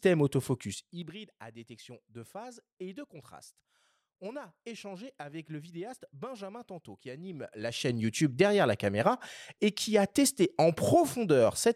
autofocus hybride à détection de phase et de contraste on a échangé avec le vidéaste Benjamin Tanto, qui anime la chaîne YouTube derrière la caméra et qui a testé en profondeur cet